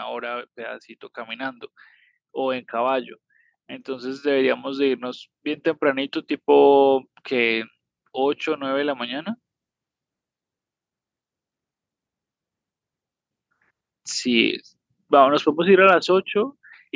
hora pedacito caminando o en caballo. Entonces deberíamos de irnos bien tempranito, tipo que 8 o 9 de la mañana. sí vamos, nos podemos ir a las 8 y